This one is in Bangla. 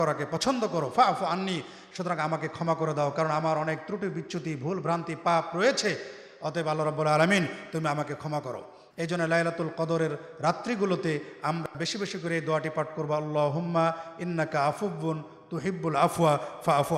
করাকে পছন্দ করো ফা আফু আন্নি সুতরাং আমাকে ক্ষমা করে দাও কারণ আমার অনেক ত্রুটি বিচ্যুতি ভুল ভ্রান্তি পাপ রয়েছে অতএব আল্লাহ রব্বুল আলমিন তুমি আমাকে ক্ষমা করো এই জন্য লাইলাতুল কদরের রাত্রিগুলোতে আমরা বেশি বেশি করে এই দোয়াটি পাঠ করবো আল্লাহ হুম্মা ইন্নাকা আফুব্বুন তুহিব্বুল আফওয়া ফা আফু